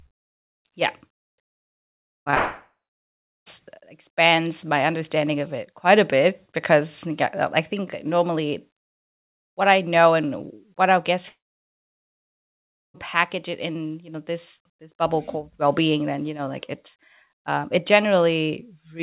Yeah. Wow. That's uh, expands my understanding of it quite a bit because uh, I think normally what I know and what our guests package it in, you know, this this bubble called well-being. Then you know, like it's um, it generally